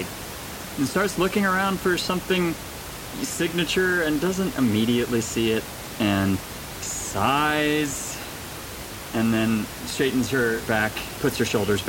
and starts looking around for something signature and doesn't immediately see it and sighs and then straightens her back, puts her shoulders